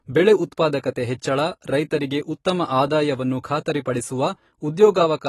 ಬೆಳೆ ಉತ್ಪಾದಕತೆ ಹೆಚ್ಚಳ, ರೈತರಿಗೆ ಉತ್ತಮ ಆದಾಯವನ್ನು ಖಾತರಿಪಡಿಸುವ, ಉದ್ಯೋಗಾವಾಕಾಶ